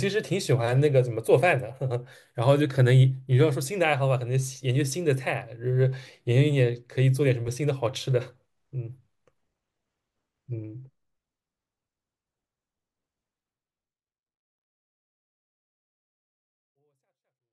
其实挺喜欢那个怎么做饭的，呵呵，然后就可能一你要说新的爱好吧，可能研究新的菜，就是研究一点可以做点什么新的好吃的。嗯嗯。我下下厨，